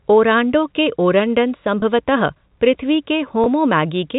ओरांडो के ओरंडन संभवतः पृथ्वी के होमो मैगी के